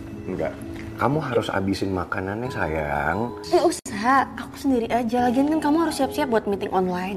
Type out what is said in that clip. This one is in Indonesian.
Enggak. Kamu harus abisin makanannya, sayang. Nggak usah, aku sendiri aja. Lagian kan kamu harus siap-siap buat meeting online.